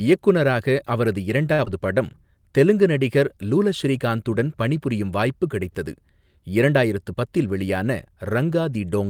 இயக்குனராக அவரது இரண்டாவது படம் தெலுங்கு நடிகர் லுலஸ்ரீகாந்துடன் பணிபுரியும் வாய்ப்பு கிடைத்தது இரண்டாயிரத்து பத்தில் வெளியான ரங்கா தி